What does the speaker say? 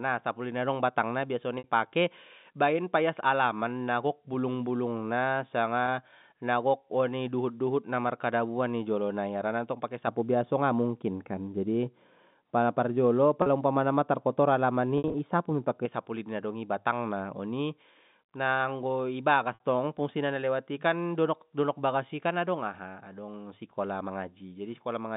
na sapu lidi nadong batang na biasona i pake baen paias alaman na gok bulung bulung na sanga na gok oni duhut duhutna na markadabuan i jolo nai harana tong pake sapu biaso nga mungkin kan jadi pala parjolo pala umpamana ma tarkotor alaman i isapu mei pake sapu lidi na dong i batang na oni, na anggo i bagas tong fungsina na lewati kan donok bagas i adong aha adong sikola mangaji jadi sikola mangaji